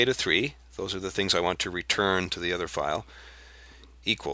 theta 3, those are the things I want to return to the other file, equals